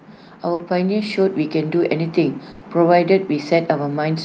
our pioneers showed we can do anything provided we set our minds